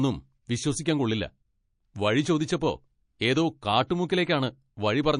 ഒന്നും വിശ്വസിക്കാൻ കൊള്ളില്ല, വഴി ചോദിച്ചപ്പോ ഏതോ കാട്ടുമുക്കിലേക്കാണ് വഴി പറഞ്ഞ്